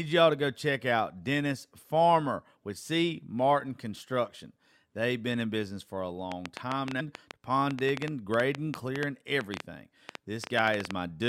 y'all to go check out Dennis Farmer with C. Martin Construction. They've been in business for a long time now. pond digging, grading, clearing, everything. This guy is my